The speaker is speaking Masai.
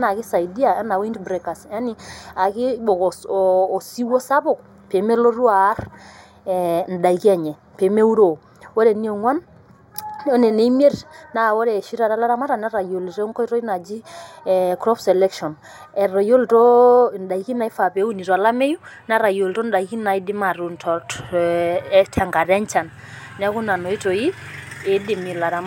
naa keisaidia anaa wind brakers, yani ekeibok osiwuo sapuk pee melotu aar indaiki enye, pemeuroo. Ore ene imiet, naa ore oshi taata ilairamatak netayioloutuo enkoitoi naji crop selection, etayiloutuo indaikin naishaa peeuni tolameyu, netayoloutuo indaikin naidim atuun tenkata enchan. Neaku nena oitoi eidim ilairamatak